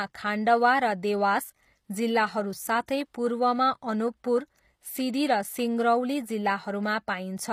खान्डवा र देवास जिल्लाहरू साथै पूर्वमा अनुपपुर, सिधी र सिङ्गरौली जिल्लाहरूमा पाइन्छ।